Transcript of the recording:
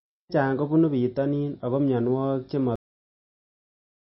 Ng'alek chechang' kopunu pitonin ako mianwogik che mapitu